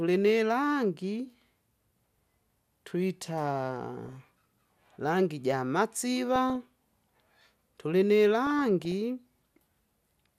tulinirangi! twita, rangi jamasiva, tulinirangi!